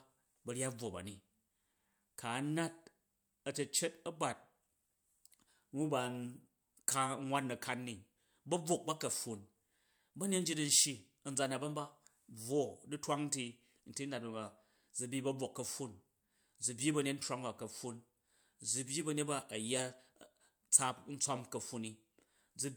ba̱ rryat bvwo ba ni, ku̱ a̱ nat a̱cecet a̱bat u ba nka, n waat na̱kan ni, ba̱brok ba ka̱pffun ba̱nyet nyit a̱n shyi nza a̱ nat ban ba buvo, du̱tong ti nti nat ban ba, zu̱ byyi ba̱ book ka̱pffun, zee beyyi ba̱nyet ntwang ba kapffun, zu byyi ba̱nyet ba a̱ yya tssap ntswan ka̱pffun ni, u̱